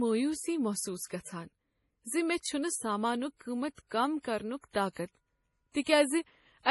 مایوٗسی محصوص گژھان زِ مے٘ چھُنہٕ سامانُک قۭمتھ كم كرنُک طاقت تکیاز